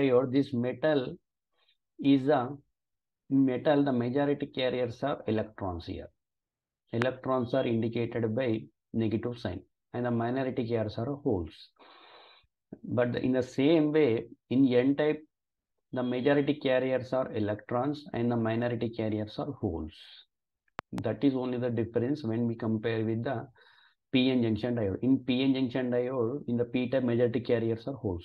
diode, this metal is a metal, the majority carriers are electrons here. Electrons are indicated by negative sign and the minority carriers are holes. But in the same way, in n-type the majority carriers are electrons and the minority carriers are holes. That is only the difference when we compare with the PN junction diode. In PN junction diode, in the P-type majority carriers are holes.